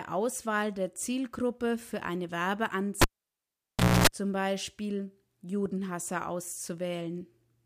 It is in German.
der Auswahl der Zielgruppe für eine Werbeanzeige, zum Beispiel Judenhasser, auszuwählen.